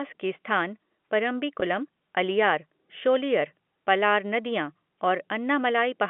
के स्थान परम्बिकुलम, अलियार, शोलियर, पलार नदियाँ और अन्नामलाई